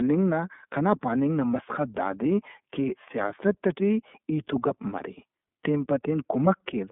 پاننگ نا، کنا پاننگ نا مسخت داداے کہ سیاست ئٹے ہیت و گپ مرے۔ تین پتین کمک کیر۔